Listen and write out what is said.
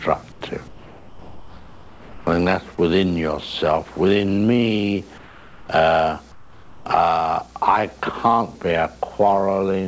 destructive. And that's within yourself, within me. Uh, uh, I can't be a quarreling.